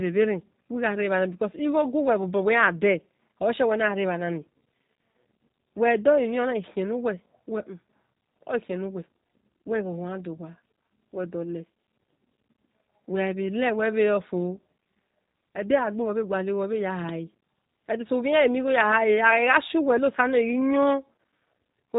re bherie uwigha rabhani ramude igho guwe nuwe yan yande uwebhe gualigho nuwe yayahale edeso uwi yan mighoyale agha ghi shuwe oghiyon